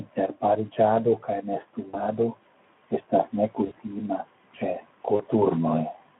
inter pariĝado kaj nestumado estas nekutima ĉe koturnoj.